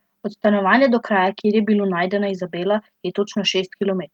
Od stanovanja do kraja, kjer je bilo najdena Izabela, je točno šest kilometrov.